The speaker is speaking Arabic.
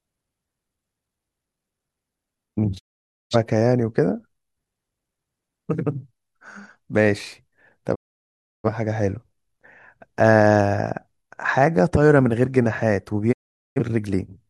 من, شبكه يعني وكده ماشي طب حاجه حلوه آه حاجه طايره من غير جناحات وبيمشي غير رجلين